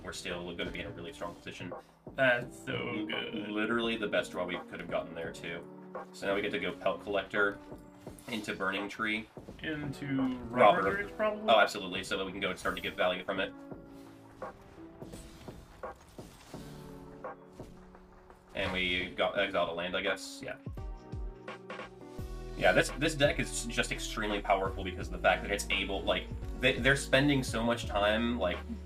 we're still going to be in a really strong position. That's so good. Literally the best draw we could have gotten there too. So now we get to go Pelt Collector into Burning Tree. Into Robert, probably. Oh, absolutely. So that we can go and start to get value from it. and we got exiled a land, I guess. Yeah. Yeah, this this deck is just extremely powerful because of the fact that it's able, like, they, they're spending so much time, like,